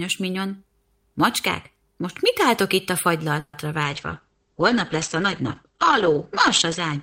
minyon. Macskák, most mit álltok itt a fagylaltra vágyva? Holnap lesz a nagy nap. Aló, mars az